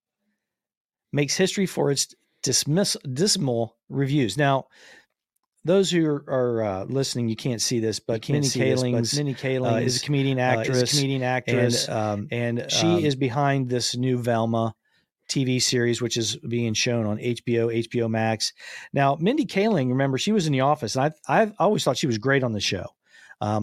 makes history for its dismiss, dismal reviews. Now, those who are, are uh, listening, you can't see this, but Mindy Kalings uh, is a comedian actress, and um, she is behind this new Velma TV series, which is being shown on HBO, HBO Max. Now, Mindy Kaling, remember, she was in The Office, and I, I've always thought she was great on the show. Um,